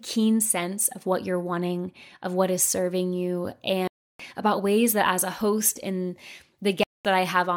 keen sense of what you're wanting, of what is serving you, and about ways that as a host and the guests that I have